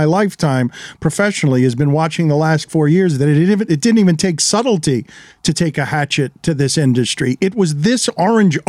lifetime professionally has been watching the last four years that it, it didn't even take subtlety to take a hatchet to this industry. It was this orange